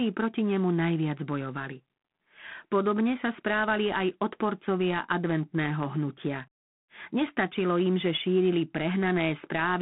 proti nemu najviac bojovali. Podobne sa správali aj odporcovia adventného hnutia. Nestačilo im, že šírili prehnané správy